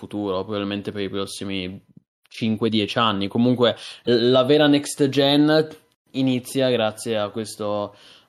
futuro, probabilmente per i prossimi 5-10 anni. Comunque la vera next gen inizia grazie a questo,